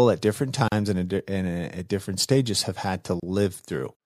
at different times and, and at different stages have had to live through.